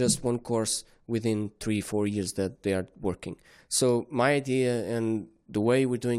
just one course within three four years that they are working so my idea and the way we're doing